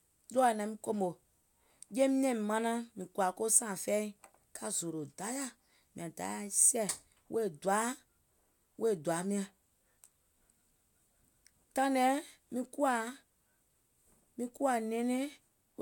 ɗɔɔɛ̀ àŋ naim kòmò, jeim nɛ̀ŋ manaŋ mìŋ kɔ̀à sààŋ fɛi, ka zòòlò Dayà, mìàŋ sɛ̀ wèè doaà, wèè doa miɔ̀ŋ. Taìŋ nɛɛ̀ miŋ kuwa, miŋ kuwà nɛɛnɛŋ